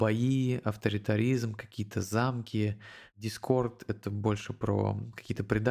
бои, авторитаризм, какие-то замки. Дискорд — это больше про какие-то